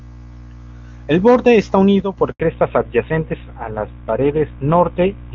El borde está unido por crestas adyacentes a las paredes norte